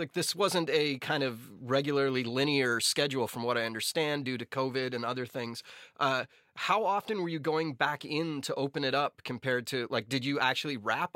Like this wasn't a kind of regularly linear schedule, from what I understand, due to COVID and other things. Uh, how often were you going back in to open it up compared to like? Did you actually wrap